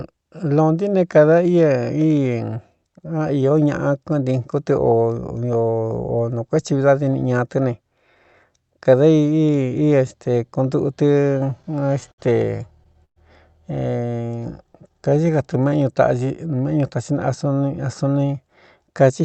Lontin né kāda i é í á īó ñaꞌa kɨɨntin kú tɨ o o nū kuéthi vi dadiniꞌi ñā tɨ́ ne kāda i ii este konduꞌu tɨ éste kaíí ka tu méꞌñu taꞌxi n méꞌñu taxi naꞌa sna suni kací